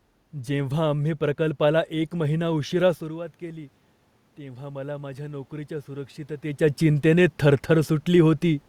जेव्हा आम्ही प्रकल्पाला एक महिना उशीरा सुरुवात केली तेव्हा मला माझ्या नोकरीच्या सुरक्षिततेच्या चिंतेने थरथर सुटली होती.